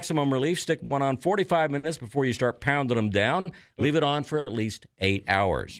maximum relief, stick one on 45 minutes before you start pounding them down. Leave it on for at least eight hours.